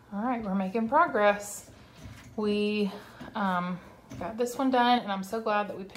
All right, we're making progress. We um, got this one done and I'm so glad that we picked